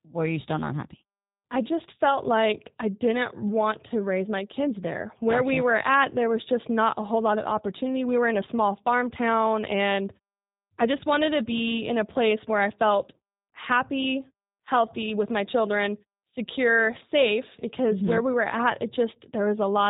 were you still not happy I just felt like I didn't want to raise my kids there. Where gotcha. we were at, there was just not a whole lot of opportunity. We were in a small farm town, and I just wanted to be in a place where I felt happy, healthy with my children, secure, safe, because mm-hmm. where we were at, it just, there was a lot